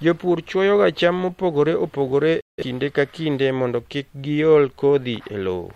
Jopur chwoyoga cham mopogore opogore kinde ka kinde mondo kik giol kodhi e lowo.